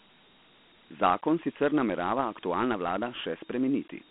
Zakon sicer namerava aktualna vlada še spremeniti.